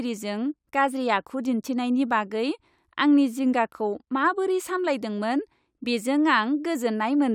मावगिरिजों गाज्रि आखु दिनथिनायनि बागै आंनि जिंगाखौ माबोरै सामलायदोंमोन, बेजों आं गोजोन्नाय